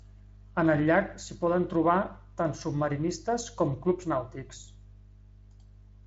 En el llac s'hi poden trobar tant submarinistes com clubs nàutics.